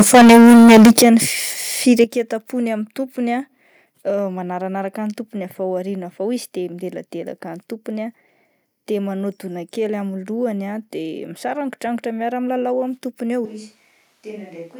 fanehoan'ny alika ny fi-fireketapony amin'ny tompony ah, manarakaraka ny tompony avy ao aoriana avy ao izy de mileladelaka ny tompony ah, de manao donakely amin'ny lohany ah de misarangotrangotra miara-milalao amin'ny tompony eo izy, de indraindray koa